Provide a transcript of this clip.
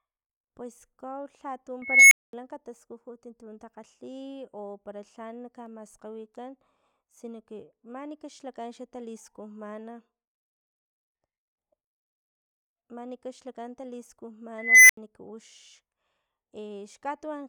pues kawau lhatu lanka taskujut tun takgalhi i o para lhan kgamaskgawikan sino que manika xlakan xa taliskujmana, mani ka xlakan taliskujmana maniku ux xkatuwankan